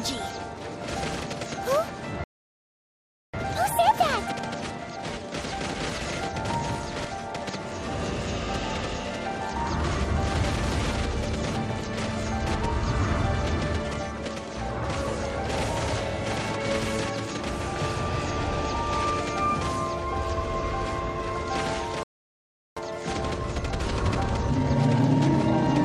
energy.